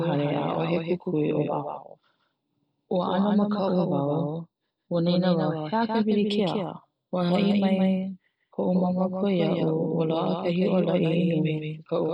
hale ʻaʻohe kukui ʻo waho. Ua ʻano makaʻu wau ua ninau wau, "he aha ka pilikia?" ua haʻi mai koʻu mau mākua iaʻu ua loaʻa kahi ʻolaʻi nui i kaʻu